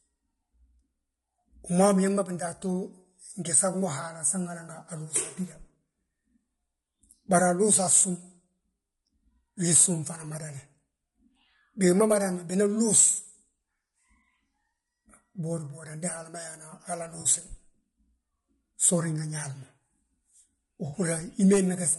wi maa wi biñaŋ ma bindúba tu, ngi sag mo Haala, sam Haala nga aluusi tída. Bari aluusa asúm, wii súm fana madale, bigi ma bareni binan luus, biwodi, biwoda, ndi Haala ma yaana halaa lluuse, so uriŋ wi ñaali ma. Húri yaa he mee megesnate,